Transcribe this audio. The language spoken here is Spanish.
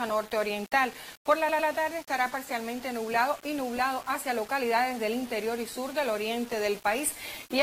norte oriental. Por la tarde estará parcialmente nublado y nublado hacia localidades del interior y sur del oriente del país y